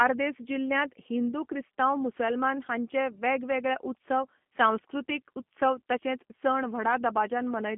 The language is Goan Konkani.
बार्देस जिल्ल्यांत हिंदू क्रिस्ताव मुसलमान हांचे वेगवेगळे उत्सव सांस्कृतीक उत्सव तशेंच सण व्हडा दबाज्यान मनयतात